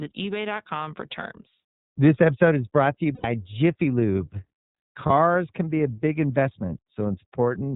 eBay.com for terms. This episode is brought to you by Jiffy Lube. Cars can be a big investment, so it's important